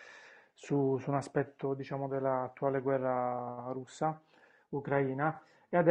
su, su un aspetto, diciamo, dell'attuale guerra russa, ucraina. E